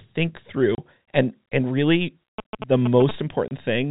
think through and and really the most important thing